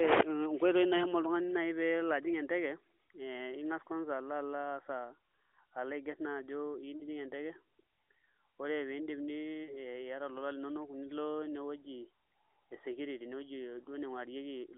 nkoitoi naai naaim oltung'ani pee elo ajing' enteke aa ing'as kwanza alo aiagerr ajo iyieu nijing' enteke ore piidip iata ilolan linonok nilo inewueji e security inewueji duo ning'urarieki